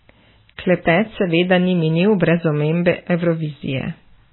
Klepet seveda ni minil brez omembe Evrovizije.